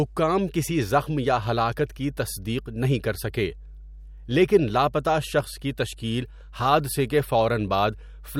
حکام کسی زخم یا ہلاکت کی تصدیق نہیں کر سکے، لیکن لاپتہ شخص کی تشکیل حادثے کے فوراً بعد